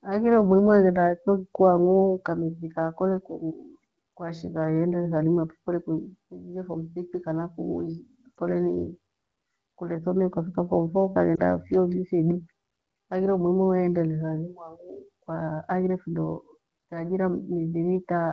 Haghire umuhimu weghenda chuokikuu, hang'u ukamika kole kwa shigha iendelea elimu yafo kale kuthililie fomu thikithi kana kole kuthomie ukefike fomu fo ukaghenda ukaghenda fyuo fi fidu. Haghire umuhimu uendelethe elimu hang'u haghire findo tha ajira mifiri. Ii tashigha